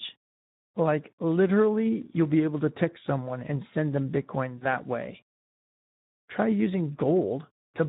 Like, literally, you'll be able to text someone and send them Bitcoin that way. Try using gold to